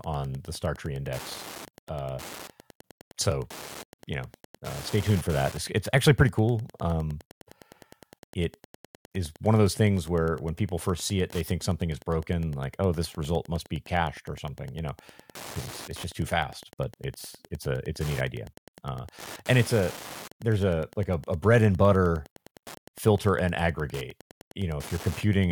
on the Star Tree Index. Uh, so, you know, uh, stay tuned for that. It's, it's actually pretty cool. Um, it is one of those things where when people first see it, they think something is broken, like, oh, this result must be cached or something, you know, because it's it's just too fast. But it's it's a it's a neat idea, uh, and it's a there's a like a, a bread and butter filter and aggregate you know if you're computing